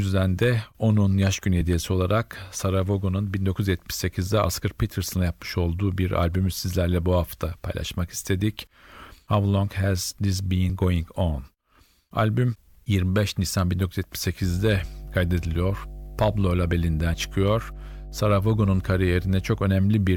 yüzden de onun yaş günü hediyesi olarak Sarah Vaughan'ın 1978'de Oscar Peterson'a yapmış olduğu bir albümü sizlerle bu hafta paylaşmak istedik. How Long Has This Been Going On? Albüm 25 Nisan 1978'de kaydediliyor. Pablo labelinden çıkıyor. Sarah Vaughan'ın kariyerine çok önemli